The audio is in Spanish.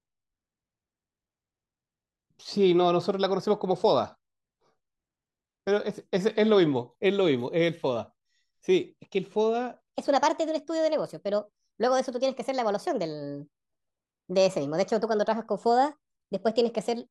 Sí, no, nosotros la conocemos como FODA, pero es, es, es lo mismo, es lo mismo, es el FODA. Sí, es que el FODA es una parte de un estudio de negocio, pero luego de eso tú tienes que hacer la evaluación del, de ese mismo. De hecho, tú cuando trabajas con FODA, después tienes que hacer